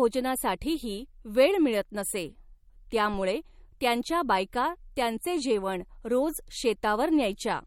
भोजनासाठीही वेळ मिळत नसे, त्यामुळे त्यांच्या बायका त्यांचे जेवण रोज शेतावर न्यायच्या.